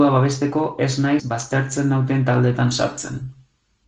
babesteko ez naiz baztertzen nauten taldeetan sartzen.